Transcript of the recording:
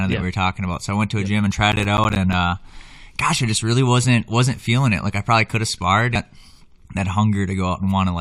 of that yeah. we were talking about. So I went to a yeah. gym and tried it out and, uh, gosh, I just really wasn't, wasn't feeling it. Like I probably could have sparred that, that hunger to go out and want to